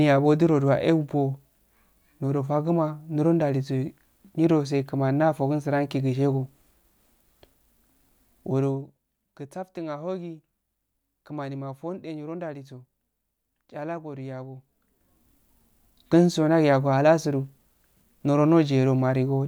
aduro efuwo niro faguma niro ndaluse irol dise gu kumani surosi fagu inyego woro gusattun ah hogi kumani makffowun noro ndalusu charago yago kunso ndaw yago halasudo noro jihedo madugo